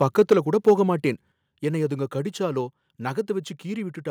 பக்கத்துல கூட போக மாட்டேன், என்னை அதுங்க கடிச்சாலோ நகத்த வச்சி கீறிவிட்டுட்டாலோ